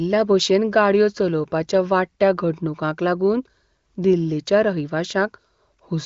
चवताळिल्लेभशेन गाडयो चलोवपाच्या वाडट्या घडणुकांक लागून दिल्लीच्या रहिवाशांक